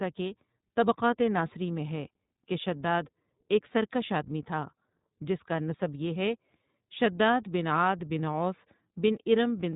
کہ طبقات ناصری میں ہے کہ شداد ایک سرکش آدمی تھا جس کا نسب یہ ہے شداد بن عاد بن عوص بن ارم بن